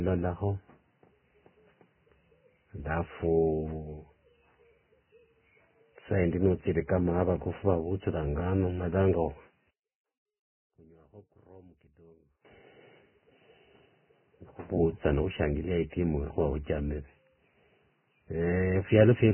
khulolakho, alafu isaindi kama wa vakofu vavuthirangano khumalanga khunywakho crom kidogo nikhuvutha nikhushangilia itimu yakhuva nikhuchamire. phialo